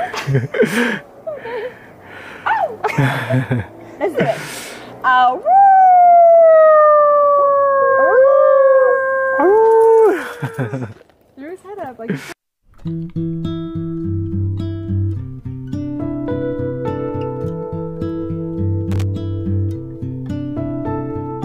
gonna it. it. Uh, Threw his head up like.